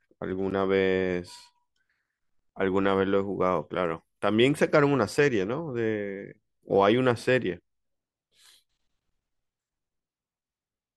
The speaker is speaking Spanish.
Alguna vez, alguna vez lo he jugado, claro. También sacaron una serie, ¿no? De, o hay una serie,